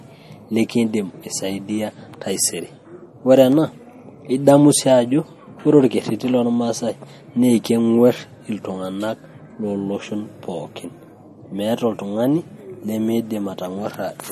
likiidim aisaidia taisere. Ore ena idamu si ajo,0re orkerrerri lormasai na keng'uer iltung'anak loloshon pookin. Meeta oltung'ani limiidim atang'uarra